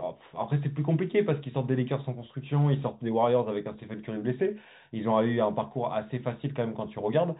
oh, pff, après c'est plus compliqué parce qu'ils sortent des Lakers sans construction, ils sortent des Warriors avec un Stephen Curry blessé, ils ont eu un parcours assez facile quand même quand tu regardes.